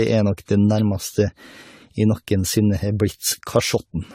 det er nok det nærmeste jeg noen sinne har blitt kasjotten.